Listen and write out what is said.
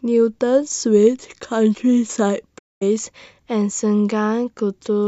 Newton Suites Countryside Place and Sungei Kadut